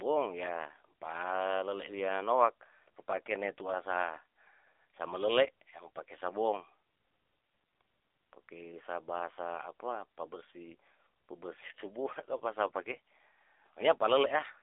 sabong yaa mpalela wiano wak papakene tu asa samalele' ya mapake sabong pake bahasa apa, pabersih pabersih tubua ato pasapake pokonya palele' ahh